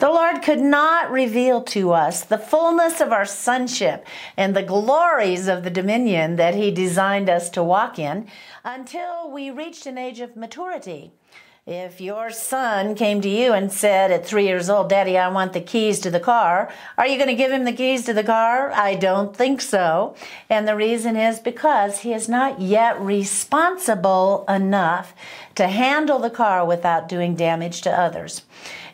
The Lord could not reveal to us the fullness of our sonship and the glories of the dominion that He designed us to walk in until we reached an age of maturity. If your son came to you and said at three years old, Daddy, I want the keys to the car, are you going to give him the keys to the car? I don't think so. And the reason is because he is not yet responsible enough to handle the car without doing damage to others.